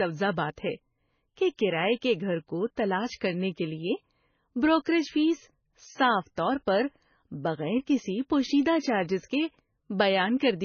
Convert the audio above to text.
افزا بات ہے کہ کرایے کے گھر کو تلاش کرنے کے لیے بروکریج فیس صاف طور پر، بغیر کسی پوشیدہ چارجز کے، بیان کر